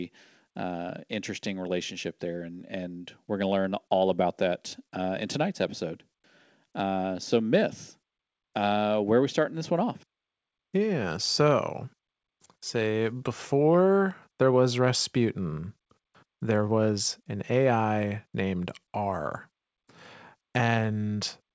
uh, interesting relationship there, and and we're gonna learn all about that uh, in tonight's episode. Uh, so Myth, uh, where are we starting this one off? Yeah. So say before there was Rasputin, there was an AI named R. And